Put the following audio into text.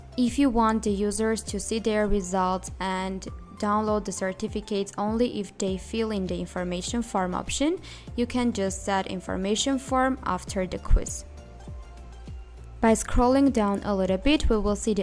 If you want the users to see their results and download the certificates only if they fill in the information form option. You can just set information form after the quiz. By scrolling down a little bit, we will see the